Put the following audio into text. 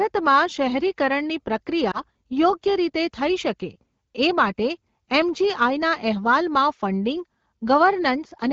ભારતમાં શહેરીકરણની પ્રક્રિયા, યોગ્ય રીતે થઈ શકે, એ માટે એમજીઆઇના અહેવાલમાં ફન્ડિંગ, ગવર્નન્સ અને